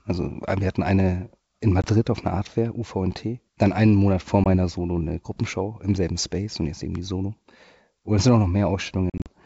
Also wir hatten eine in Madrid auf einer Artware, UVNT. Dann einen Monat vor meiner Solo eine Gruppenshow im selben Space und jetzt eben die Solo. Und es sind auch noch mehr Ausstellungen